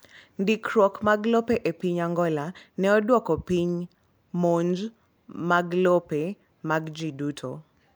Ndikruok mag lope e piny Angola ne odwoko piny monj mag lope mag ji duto.